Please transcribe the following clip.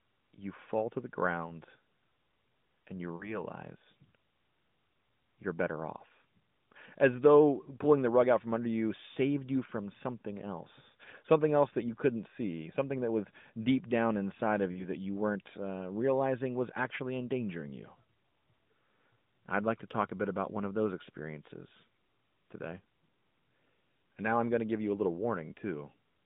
you fall to the ground and you realize you're better off. As though pulling the rug out from under you saved you from something else, something else that you couldn't see, something that was deep down inside of that you weren't uh, realizing was actually endangering you. I'd like to talk a bit about one of those experiences today. And now I'm going to give you a little warning, too.